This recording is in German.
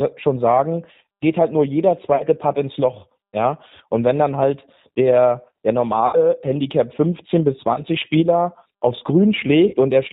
schon sagen, geht halt nur jeder zweite Putt ins Loch. Ja, und wenn dann halt der, der normale Handicap 15 bis 20 Spieler aufs Grün schlägt und er